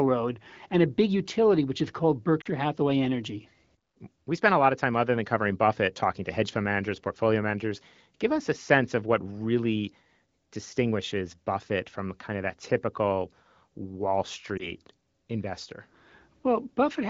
railroad, and a big utility which is called Berkshire Hathaway Energy. We spent a lot of time, other than covering Buffett, talking to hedge fund managers, portfolio managers. Give us a sense of what really distinguishes Buffett from kind of that typical Wall Street investor. Well, Buffett